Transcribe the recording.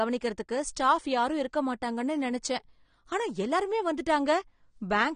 கவனிக்கிறதுக்கு staff யாரும் இருக்க மாட்டாங்கன்னு நெனைச்சேன், ஆனா எல்லாருமே வந்துட்டாங்க, பேங்க்